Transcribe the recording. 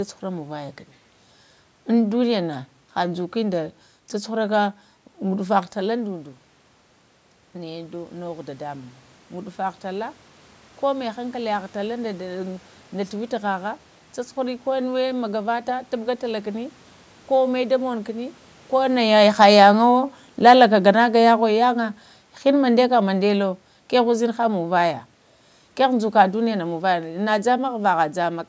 cu-huraka mun vayaka, unduniyana, ŋdukwinda ha dzəkwinda cucu-hura gudufa tala da unco naya noho adamuŋm, gudufaha tala, ko ma hankaliya tala da tuwituhaha cucuhurə konuwə ghavato tubgatala kunə, ko mai da mono kuni ko naya ha yaŋwo lalaka gana-ga yaghwa yanga hinu munva mandaka mandalo kəhe u-əzənha munvuyo kəha dzuka dunyana na jamma ghavahana, ma